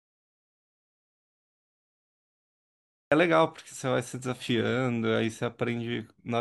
é legal, porque você vai se desafiando, aí você aprende. Na hora